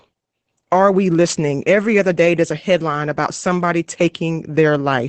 Are we listening? Every other day, there's a headline about somebody taking their life.